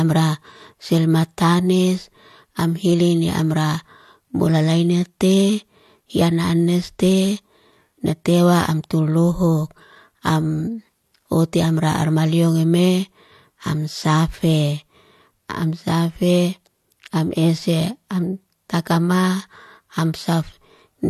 amra, selmatanes am hili ni amra. Molalainite hi arna neste natewa amtuloho. Am ote amra rumaliong ime hamsafe. Hamsafe am ese, am takama, hamsaf